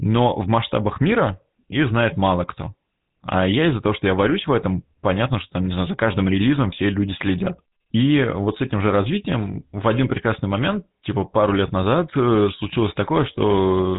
Но в масштабах мира их знает мало кто. А я из-за того, что я варюсь в этом, понятно, что там, не знаю, за каждым релизом все люди следят. И вот с этим же развитием в один прекрасный момент, типа пару лет назад, э, случилось такое, что